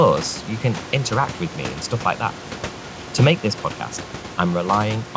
Plus, you can interact with me and stuff like that. To make this podcast, I'm relying